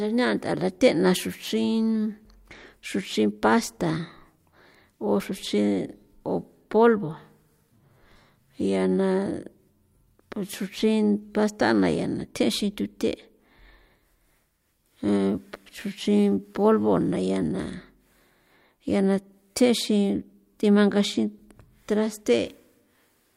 cha ñaꞌa ntha la theꞌna na xruchrin, xruchrin pasta, o xruchrin 0 polvo ya na o xruchrin pastana yaa naa thjexin tutheꞌe e xruchrin polvona yaa na thjexin thi mangaxin traste